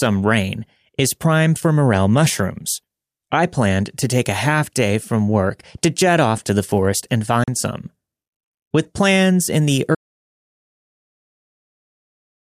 some rain, is prime for morel mushrooms. I planned to take a half day from work to jet off to the forest and find some. With plans in the